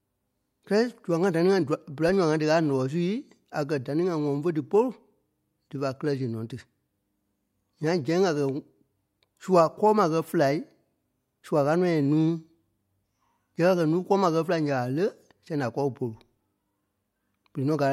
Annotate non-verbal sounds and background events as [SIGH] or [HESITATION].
Tɔ́i [HESITATION] sua ŋa dá ni ŋa [HESITATION] bîlaŋ sua ŋai díkaa ǹɔɔi sui a kɛ̀ da ni ŋa ŋɔŋ fé dí pôlui, dífa kírɛ siɣ nɔ́ tí. Ǹyaŋ zɛŋ a gɛ̀ [HESITATION] sua kɔ́ɔ ma kɛ́ félai, sua káa nɔ́ yɛ̂ɛ núu, zɛŋ a gɛ̀ núu kɔ́ɔ ma kɛ́ felai, ǹya ɓa lé? zɛŋ da kɔɔ bôlu. Bere nɔ́ ɓé gáa